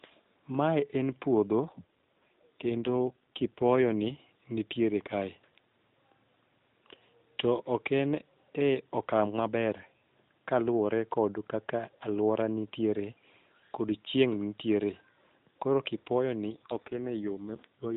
Mae en puodho kendo kipoyo ni nitiere kae to ok en e okang' maber kaluwore kod kaka aluora nitiere kod chieng nitiere koro kipoyo ni ok en eyono